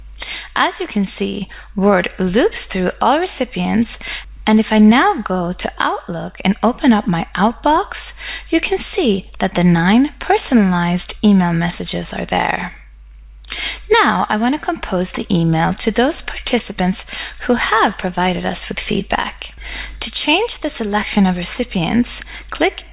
As you can see, Word loops through all recipients, and if I now go to Outlook and open up my Outbox, you can see that the nine personalized email messages are there. Now I want to compose the email to those participants who have provided us with feedback. To change the selection of recipients, click